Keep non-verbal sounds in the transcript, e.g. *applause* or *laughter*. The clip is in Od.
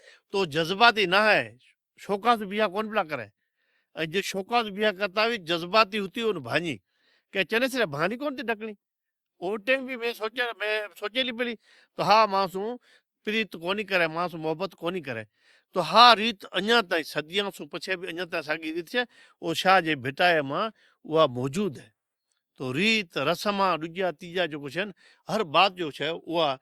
تو جذباتی ناں اےشوقاس بیا کونہ پلا کری ۔جی شوقاس بیا کرتہ ھوی تو بجذباتی ھتی بھانجی۔ *unintelligible* کہے چنیسر بھالی کونیں ڈھکنڑی او ٹیم میں سوچے لی کہ ہا ای ماں سوں پریت کونی ،کرے محبت کونیں کرے ،تو ہا ریت اجاں تائیں صدیاں سوں پچھے بھی ساگی پئی آوے۔ او شاہ جے بھٹائی ماں او موجود چھے۔ تو ریت رسما جیکو چھے ،ہر بات چھے اوئا